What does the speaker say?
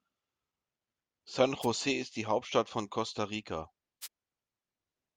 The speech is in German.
San José ist die Hauptstadt von Costa Rica.